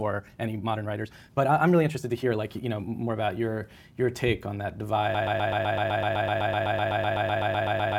before any modern writers. But I, am really interested to hear, like, you know, more about your your take on that divide,